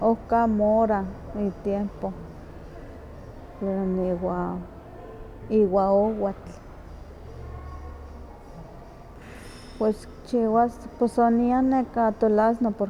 ohka mora itiempo, iwan iwa owatl, pues kichiwas kiposiniah neka tulazno porque